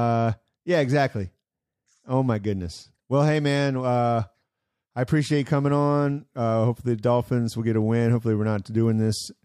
Uh, yeah, exactly. Oh my goodness. Well, hey man, uh, I appreciate coming on. Uh, hopefully the Dolphins will get a win. Hopefully we're not doing this